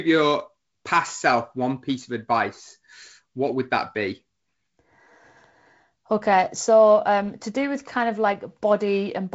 your past self one piece of advice, what would that be? Okay, so um, to do with kind of like body and